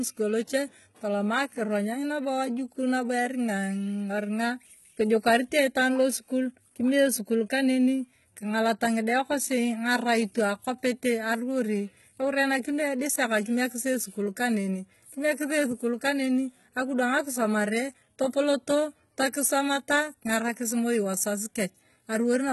emusigo loche tolomaa akiroong' nabi wajukuu nabo eringaa eringa kijukaritee itwaan losokul kimee eskul kanenii king'alataa ng'idae kosi ng'araitoo a kwaapiti aruwori twurerkinio edisiak kimekisi esukul kanenii kimekisii esokul kaneni akidwang' akisomaree topolotoo ta kisomataa king'arakisi moi ka wazazi kech aruyor